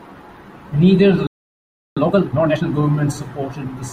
Neither the local nor national government supported the